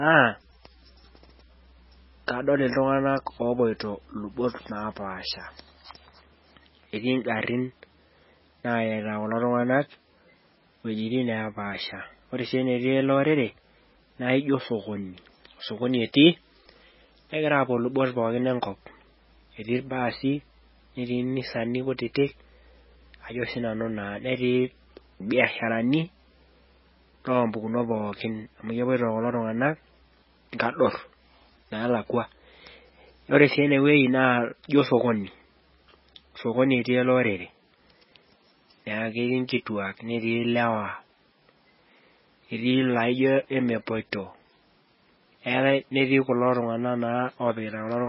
naa kadolta iltung'anak oopuito, etii igarin naita kulo tung'anak iwejitin neepaasha ore ene netii ele orere naa ijo sokoni osokoni etii, negira apuo ilubot pookin enkop , etii ilbaasi, etii inisani kutitik, netii itung'anak loo kabilaritin pooki amu kepuito kulo tung'anak inkador naa lakua, ore sii eneweji naa ijo sokoni sokoni etii ele orere, naa ketii ilewa, netii inkituak, etii ilaijo emepuoito, netii kulo tung'anak naa opikita kulo